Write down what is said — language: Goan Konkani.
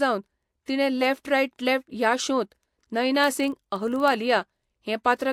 जावन तिणें लेफ्ट राइट लेफ्ट ह्या शोंत नैना सिंग अहलुवालिया हें पात्र